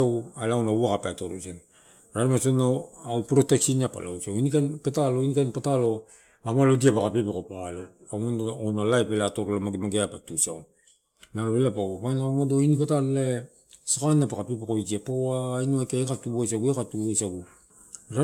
sodina au proteksin pa laoisau, ini kainii patolo, ini kaini patolo amalodia paka pepe ko pa alo, ana laipmelae atoro la nago mage ai pa tusau. Nalo ela paua, ini ini patalo sakanina paka pepekodia, paua ahh inau aika eka tuwaisagu, eka tuwai sagu,